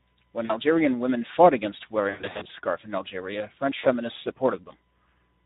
When Algerian women fought against wearing the headscarf in Algeria, French feminists supported them.